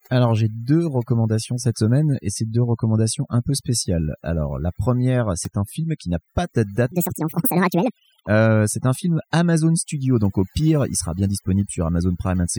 Alors, j'ai deux recommandations cette semaine, et c'est deux recommandations un peu spéciales. Alors, la première, c'est un film qui n'a pas de date de sortie en France à l'heure actuelle, euh, c'est un film Amazon Studio, donc au pire, il sera bien disponible sur Amazon Prime un de ces